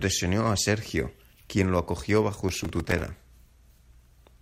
impresionó a Sergio, quien lo acogió bajo su tutela.